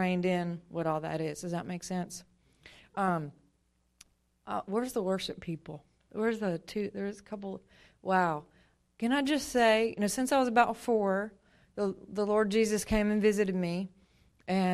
trained in what all that is does that make sense um, uh, where's the worship people where's the two there's a couple wow can i just say you know since i was about four the, the lord jesus came and visited me and